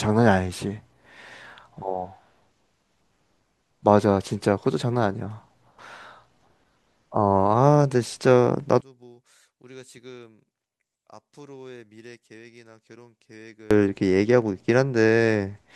장난이 아니지 맞아, 진짜 그것도 장난 아니야. 어, 아, 근데 진짜 나도 뭐 우리가 지금 앞으로의 미래 계획이나 결혼 계획을 이렇게 얘기하고 있긴 한데